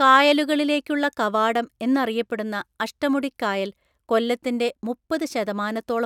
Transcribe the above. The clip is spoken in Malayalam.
കായലുകളിലേക്കുള്ള കവാടം എന്നറിയപ്പെടുന്ന അഷ്ടമുടി കായൽ കൊല്ലത്തിന്റെ മുപ്പത് ശതമാനത്തോളം